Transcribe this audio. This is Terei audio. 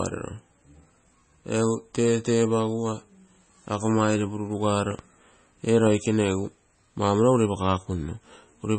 anaparoro, egu tetepagua ako maire pururugaro ee loikene egu maumoro urepakakunno.